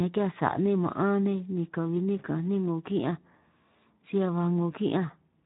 naki'hiaj sa' nej ma'an nej ni kahui nej ka'anj nej 'ngo ki'ñanj, riñan ba 'ngo ki'ñanj